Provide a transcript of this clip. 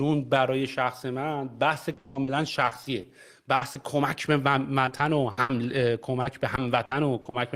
بیرون برای شخص من بحث کاملا شخصیه بحث کمک به وطن و کمک به هموطن و کمک به